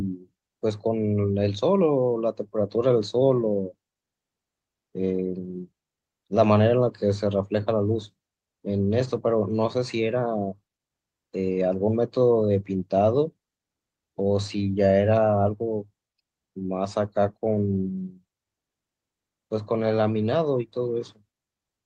pues con el sol o la temperatura del sol o eh, la manera en la que se refleja la luz en esto, pero no sé si era eh, algún método de pintado o si ya era algo más acá con, pues con el laminado y todo eso.